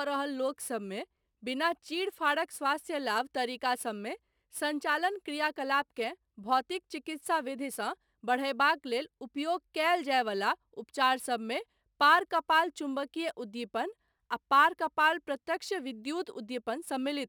रहल लोकसबमे बिना चीड़ फाड़क स्वास्थ्य लाभ तरीकासबमे सञ्चालन क्रियाकलापकेँ भौतिक चिकित्सा विधिसँ बढ़यबाक लेल उपयोग कयल जायवला उपचारसबमे पार कपाल चुम्बकीय उद्दीपन आ पार कपाल प्रत्यक्ष विद्युत उद्दीपन सम्मिलित